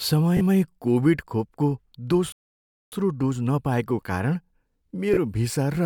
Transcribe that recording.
समयमै कोभिड खोपको दोस्रो डोज नपाएको कारण मेरो भिसा